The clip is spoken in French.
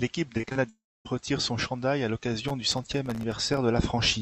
L'équipe des Canadiens retire son chandail à l'occasion du centième anniversaire de la franchise.